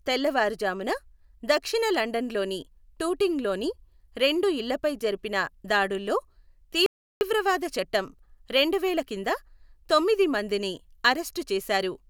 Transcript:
తెల్లవారుజామున, దక్షిణ లండన్లోని టూటింగ్లోని రెండు ఇళ్లపై జరిపిన దాడుల్లో తీవ్రవాద చట్టం రెండు వేల కింద తొమ్మిది మందిని అరెస్టు చేశారు.